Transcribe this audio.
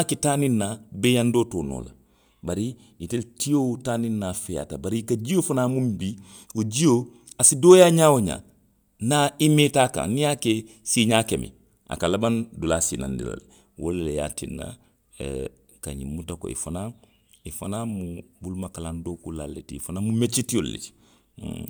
ke taa niŋ naa, beeyaŋ doo te wo noo la. Bari, itelu tio, taa niŋ naa. feeyaata, bari i ka jio fanaŋ muŋ bii, wo jio, a si dooyaa ňaa woo ňaa. niŋ a, niŋ i meeta a kaŋ. niŋ i ye a ke siiňaa keme. a ka labaŋ dulaa sinanndi la le, wolu le ye a tinna, ee, n ka ňiŋ muta ko i fanaŋ, i fanaŋ mu bulumakalaŋ dookuulaalu le ti, i fanaŋ mu meccee tiolu le ti, huu,